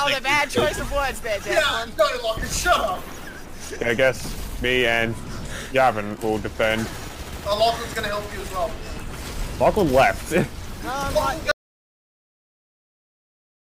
was a bad choice of words there, Declan. Yeah, no longer. Shut up. Yeah, I guess me and Gavin will defend. Oh, Lachlan's gonna help you as well. Lachlan left. No, oh Lachlan, go